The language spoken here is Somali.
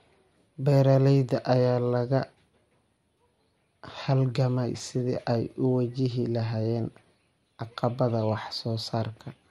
Beeralayda ayaa la halgamaya sidii ay u wajihi lahaayeen caqabadaha wax soo saarka.